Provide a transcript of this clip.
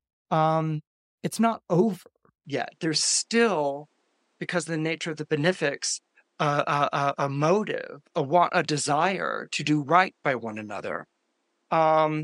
um, it's not over yet. There's still, because of the nature of the benefics, a, a, a, motive, a want, a desire to do right by one another. Um,